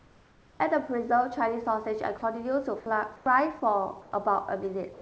add the preserved Chinese sausage and continue to fly fry for about a minute